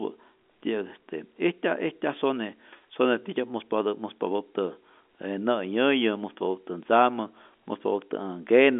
ti'yäk este ijtyaj ijtyaj sone sone titya'p muspatä muspapäptä je nä'yäyä, muspapäptä ntzamä, mujspapäptä nkenä,